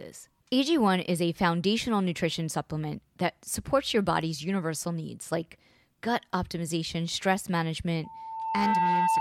AG1 is a foundational nutrition supplement that supports your body's universal needs like gut optimization, stress management, and immune